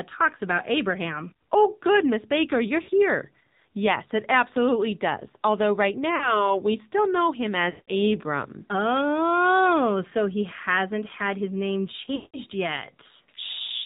but talks about Abraham. Oh, good, Miss Baker, you're here. Yes, it absolutely does. Although right now, we still know him as Abram. Oh, so he hasn't had his name changed yet. Shh,